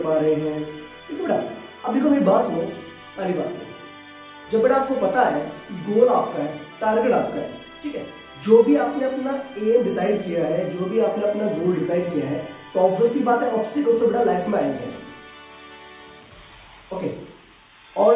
पा रहे हैं ठीक है बेटा अब देखो मेरी बात सुनो पहली बात तो, जब बेटा आपको पता है गोल आपका है टारगेट आपका है ठीक है जो भी आपने अपना एम डिसाइड किया है जो भी आपने अपना गोल डिसाइड किया है तो ऑब्वियसली बात है ऑब्स्टिकल से बड़ा लाइफ में आएंगे ओके और